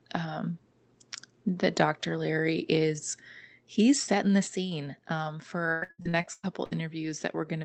um, that Dr. Larry is he's setting the scene um, for the next couple interviews that we're going to